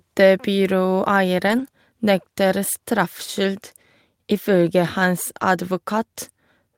flyttebyråeieren nekter straffskyld, ifølge hans advokat,